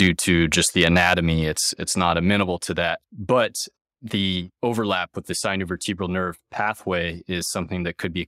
due to just the anatomy. It's it's not amenable to that, but the overlap with the sinovertebral nerve pathway is something that could be